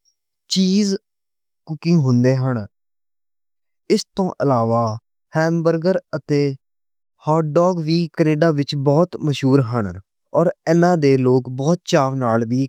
چیز ہندے ہن۔ اس توں علاوہ ہیمبرگر اتے ہاٹ ڈاگ وی کینیڈا وچ بہت مشہور ہن۔ اتے اناں دے لوک بہت چاہ نال وی